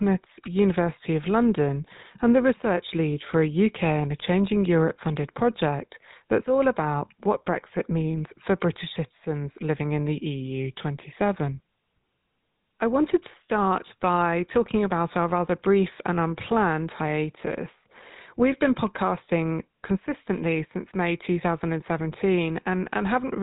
Goldsmiths, University of London, and the research lead for a UK and a Changing Europe funded project that's all about what Brexit means for British citizens living in the EU 27. I wanted to start by talking about our rather brief and unplanned hiatus. We've been podcasting consistently since May 2017 and, and haven't